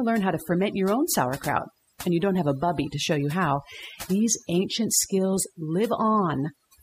to learn how to ferment your own sauerkraut, and you don't have a bubby to show you how, these ancient skills live on